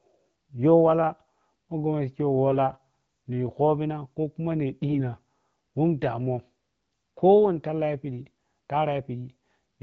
yoh walah ma gommo yoh wala miri khobinan kho kuma miri illinah don damuwam kho wani talla ya piɗi ntara ya piɗi